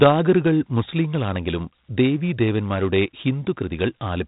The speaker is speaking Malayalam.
ദാഗറുകൾ മുസ്ലീങ്ങളാണെങ്കിലും ദേവീദേവന്മാരുടെ ഹിന്ദു കൃതികൾ